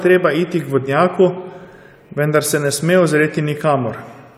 treba iti k vodnjaku, vendar se ne sme ozreti nikamor.